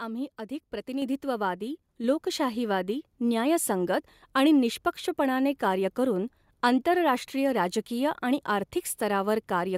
आम्ही अधिक प्रतिनिधित्ववादी, लोकशाहीवादी, न्यायसंगत आणि निःष्पक्षपणाने कार्य करून आंतरराष्ट्रीय राजकीय आणि आर्थिक स्तरावर कार्य